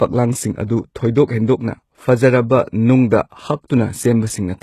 ꯐꯛꯂꯥꯡꯁꯤꯡ ꯑꯗꯨ ꯊꯣꯏꯗꯣꯛ ꯍꯦꯟꯗꯣꯛꯅ ꯐꯖꯔꯕ ꯅꯨꯡꯗ ꯍꯛꯇꯨꯅ ꯁꯦꯝꯕꯁꯤꯡꯅ